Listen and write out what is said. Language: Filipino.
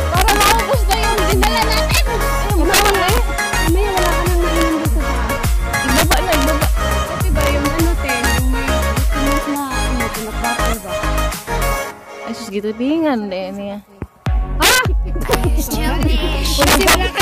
Para maubos na yung dinala natin. Ano, magkaman wala ka nang nainom dito sa Ibaba na, ibaba. gitu bingung deh ini ya ah